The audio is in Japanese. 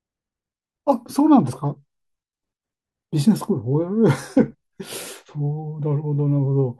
あ、そうなんですか。ビジネススクール。へえ そう、なるほど、なるほど。